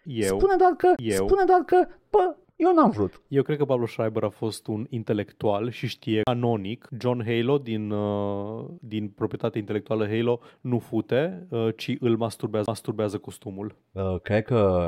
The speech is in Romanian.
eu. Spune doar că, bă, eu n-am vrut. Eu cred că Pablo Schreiber a fost un intelectual și știe canonic, John Halo din, uh, din proprietatea intelectuală Halo nu fute, uh, ci îl masturbează costumul. Uh, cred că